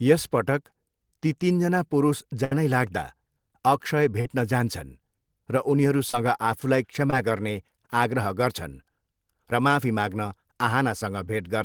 यसपटक, ती तिनजना पुरुष जानै लाग्दा अक्षय भेट्न जान्छन्, र उनीहरूसँग आफूलाई क्षमा गर्ने आग्रह गर्छन् र माफी माग्न आहानासँग भेट